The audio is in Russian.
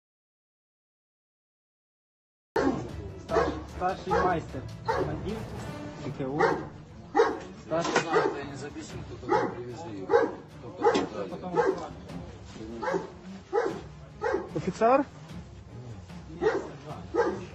Старший майстер, Старший майстер, Офіцер?